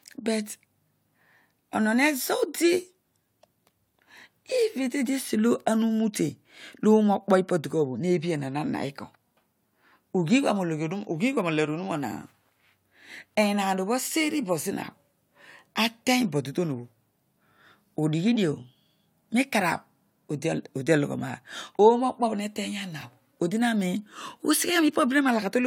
But ohou ezo odi even teedi esuolo oma ioroute looroo okpo iba pa bho nee bhvoriaa hia eko ughiigha moloyui ohuirea ughilgha roaloor owura wa ehaan obho aseri bo zina bho atinybo dodoin obho i udighidio raikarabh odiala yhom aar oimokpobho he triy amabho odnia nhi usegha mipa behaan. nologh lo